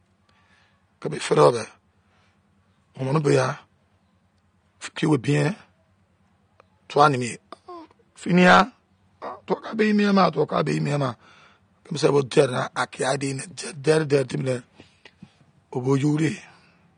keme fe do be omene ben yan fi ki wei ben tuwa ne mi ye ah finayan ah tuka be mien ma keme se bo dede akia deyi de dere dere dere timi nee o bo yode